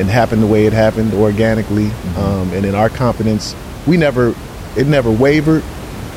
and happened the way it happened organically. Mm-hmm. Um, and in our confidence, we never it never wavered.